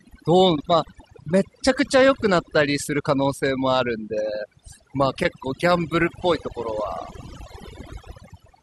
どう、まあ、めっちゃくちゃ良くなったりする可能性もあるんで、まあ結構ギャンブルっぽいところは、